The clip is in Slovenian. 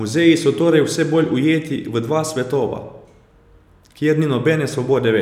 Muzeji so torej vse bolj ujeti v dva svetova, kjer ni nobene svobode